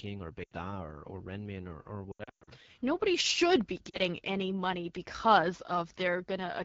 or Beida or, or Renmin or, or whatever. Nobody should be getting any money because of they're gonna